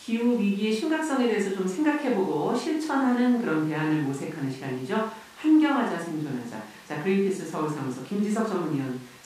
기후 위기의 심각성에 대해서 좀 생각해보고 실천하는 그런 대안을 모색하는 시간이죠. 환경하자 생존하자. 자, 그린피스 서울사무소 김지석 전문위원